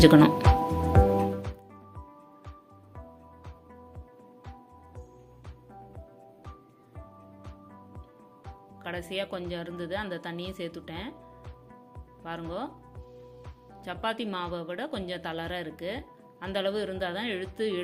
பிசைஞ்சுக்கணும் கடைசியாக கொஞ்சம் இருந்தது அந்த தண்ணியும் சேர்த்துட்டேன் பாருங்கோ சப்பாத்தி மாவை விட கொஞ்சம் தளராக இருக்குது அந்தளவு இருந்தால் தான் இழுத்து